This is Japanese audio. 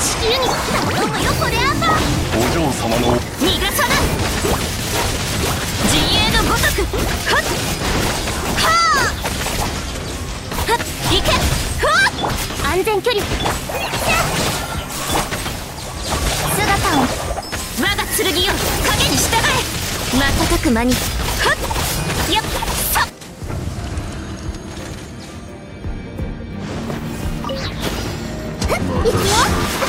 に頼むよこれアンバお嬢様の逃がさないのごとくはっはあはっいけっ安全距離姿を我が剣よ影に従え瞬く間にはっっいく